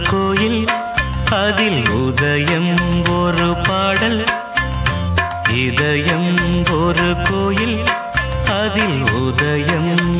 அதில் உதயம்